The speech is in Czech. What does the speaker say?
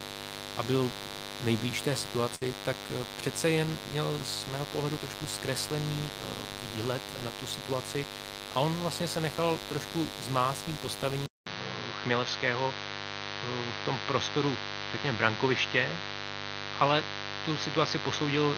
a byl nejblíž té situaci, tak eh, přece jen měl z mého pohledu trošku zkreslený výhled na tu situaci a on vlastně se nechal trošku zmást tím postavením Chmělevského v tom prostoru, řekněme, brankoviště, ale tu situaci posoudil